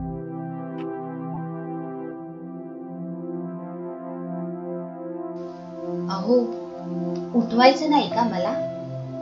अहो उठवायचं नाही का मला